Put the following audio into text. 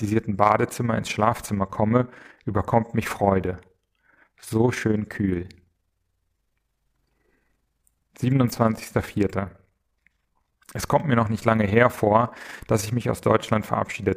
Badezimmer ins Schlafzimmer komme, überkommt mich Freude. So schön kühl. 27.04. Es kommt mir noch nicht lange her vor, dass ich mich aus Deutschland verabschiedet